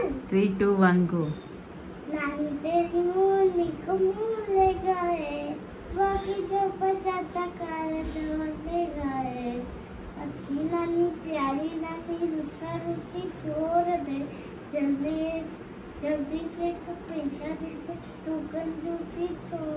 Three, two, one, go. Nanny, tell you, पर ज्यादा कारण गाए अच्छी नानी प्यारी नानी रुस्सा रुस्सी छोड़ दे जल्दी जल्दी से तो पैसा दे दे तू तो कंजूसी